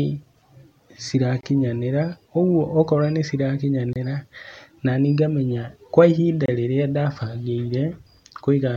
cirakinyanĩra, kwoguo angĩkorwo nĩ cirakinyanĩra na niĩ ngamenya kwa ihinda rĩrĩa twabangĩire kũiga